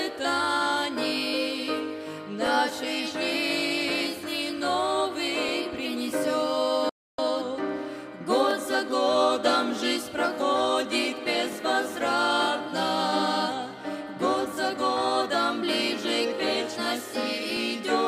нашей жизни новый принесет. Год за годом жизнь проходит безвозвратно, Год за годом ближе к вечности